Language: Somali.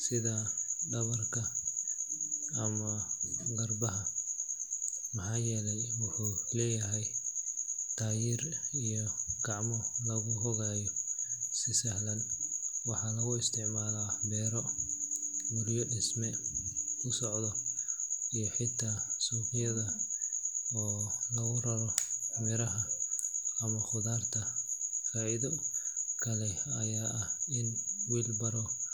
sida dhabarka ama garbaha, maxaa yeelay wuxuu leeyahay taayir iyo gacmo lagu hagayo si sahlan. Waxaa lagu isticmaalaa beero, guryo dhisme ku socdo, iyo xitaa suuqyada oo lagu raro miraha ama khudaarta. Faa’iido kale ayaa ah in wheelbarrow